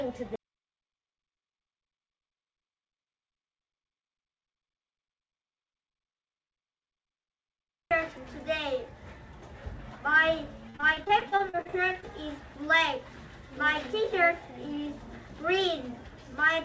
today? t-shirt today. My my tape on the shirt is black. My t-shirt is green. My